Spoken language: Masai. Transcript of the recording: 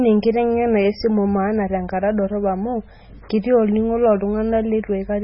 enkiteng'ena esimu mana tenkata dorop amu, kiti olning'o tooltung'anak leitu aikata